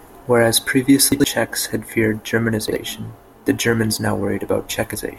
Whereas previously Czechs had feared Germanization, the Germans now worried about Czechization.